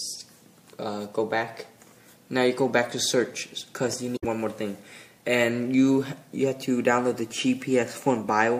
uh, go back. Now you go back to search because you need one more thing, and you you have to download the gpSPhone BIOS.